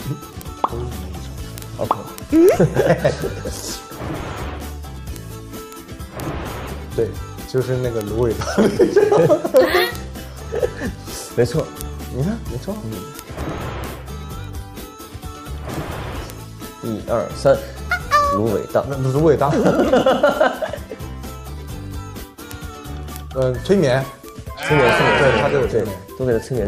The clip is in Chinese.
都是那一场，OK，对，就是那个芦苇荡那场，没错，你看没错，嗯，一二三。芦苇荡，芦苇荡。呃，催眠，催眠，对他这个催眠，都他催眠